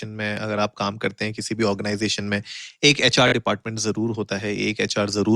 में अगर आप काम करते हैं किसी भी ऑर्गेनाइजेशन में एक एच डिपार्टमेंट ज़रूर होता है एक एच ज़रूर